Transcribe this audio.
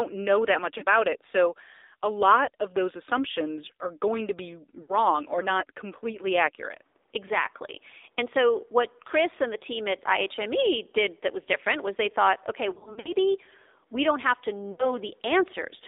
know that much about it. So a lot of those assumptions are going to be wrong or not completely accurate. Exactly. And so, what Chris and the team at IHME did that was different was they thought, okay, well, maybe we don't have to know the answers to